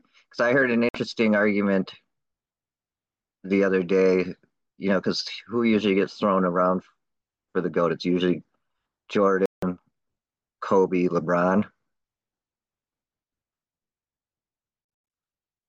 Because I heard an interesting argument the other day. You know, because who usually gets thrown around for the goat? It's usually Jordan, Kobe, LeBron.